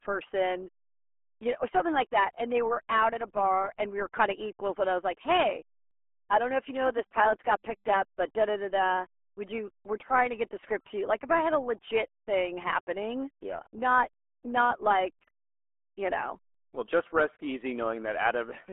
person, you know, or something like that. And they were out at a bar and we were kind of equals and I was like, hey, I don't know if you know this pilot's got picked up, but da da da da. Would you? We're trying to get the script to you. Like if I had a legit thing happening, yeah, not not like, you know. Well, just rest easy knowing that out of